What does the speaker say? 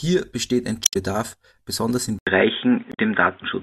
Hier besteht Entscheidungsbedarf, besonders in Bereichen dem Datenschutz.